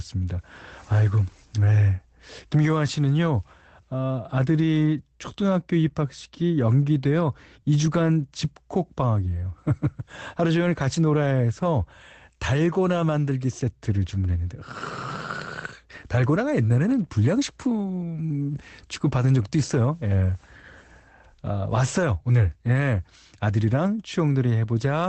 들었습니다. 아이고, 네. 김경환 씨는요. 어, 아들이 초등학교 입학식이 연기되어 2주간 집콕 방학이에요. 하루 종일 같이 놀아 야 해서 달고나 만들기 세트를 주문했는데 달고나가 옛날에는 불량식품 취급받은 적도 있어요. 예. 아, 왔어요 오늘. 예. 아들이랑 추억놀이 해보자.